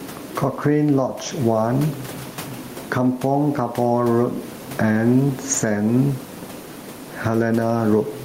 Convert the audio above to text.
Cochrane Lodge one Kampong Kapor Road and Saint Helena Road